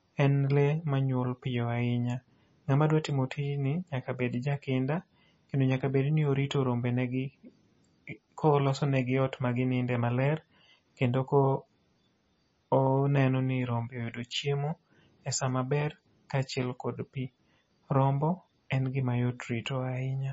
En lee manyuol piyo ahinya. Ngáma dwaro timo tijni nyaka bed jakinda ahinya, kendo nyaka bed ni orito rombe ge gi, ka olosonegi ot magininde maber. Kendo ka oneno ni rombe oyudo chiemo e sa maber, kaachiel kod pi. Rombo en gima yot rito ahinya.